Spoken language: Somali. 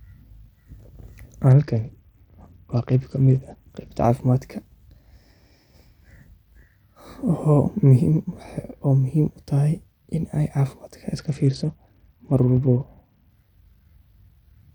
Halkan waa qeeb kmid aah qeebta caafimadkah oo muhiim utahay inad caafimad kaga iskafiiriso marwalbo .